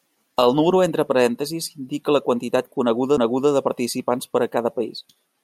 El número entre parèntesis indica la quantitat coneguda de participants per a cada país.